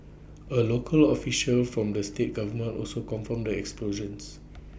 A local official from the state government also confirmed the explosions